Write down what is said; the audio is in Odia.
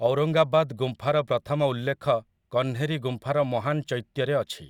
ଔରଙ୍ଗାବାଦ ଗୁମ୍ଫାର ପ୍ରଥମ ଉଲ୍ଲେଖ କହ୍ନେରୀ ଗୁମ୍ଫାର ମହାନ ଚୈତ୍ୟରେ ଅଛି ।